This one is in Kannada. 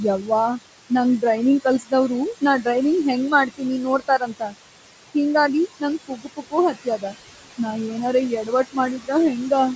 ಯವ್ವಾ ನಂಗ್ ಡ್ರೈವಿಂಗ್‌ ಕಲಸ್ದವ್ರು ನಾ ಡ್ರೈವಿಂಗ್‌ ಹೆಂಗ ಮಾಡ್ತೀನಿ ನೋಡ್ತಾರಂತ ಹಿಂಗಾಗಿ ನಂಗ್ ಪುಕುಪುಕು ಹತ್ಯಾದ. ನಾ ಏನರೇ ಯಡವಟ್‌ ಮಾಡಿದ್ರ ಹೆಂಗ.